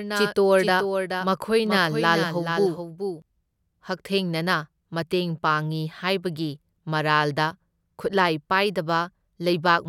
ꯆꯤꯇꯣꯔꯗ ꯃꯈꯣꯏꯅ ꯂꯥꯜꯍꯧꯕꯨ ꯍꯛꯊꯦꯡꯅꯅ ꯃꯇꯦꯡ ꯄꯥꯡꯏ ꯍꯥꯏꯕꯒꯤ ꯃꯔꯥꯜꯗ ꯈꯨꯠꯂꯥꯏ ꯄꯥꯏꯗꯕ ꯂꯩꯕꯥꯛ